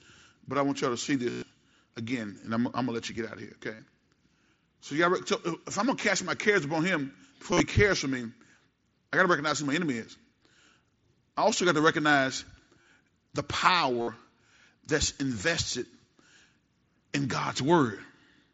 But I want y'all to see this again, and I'm, I'm going to let you get out of here, okay? So, you so uh, if I'm going to cast my cares upon him before he cares for me, I got to recognize who my enemy is. I also got to recognize the power that's invested in God's word,